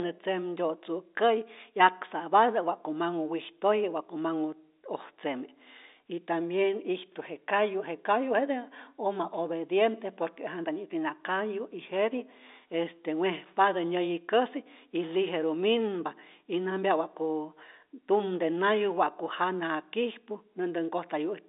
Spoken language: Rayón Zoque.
nä tzemtyo' tzu'kä'yi 'yak sa'patä wa'ku manhu wijtoye, waku manhu ojtzeme y tambien ijtu je kayu', je kayu' jete uma obediente, por que äj janta' nyä'ijtu'ijna kayu' y jetij este wejpatä nyäyikäsi y lijeru minpa y näjampyatä wa'ku tumtenayu wakä jana kijpu näntä nkojtayuäk